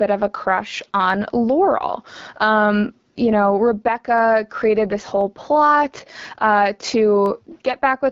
bit of a crush on Laurel. Um, you know, Rebecca created this whole plot uh, to get back with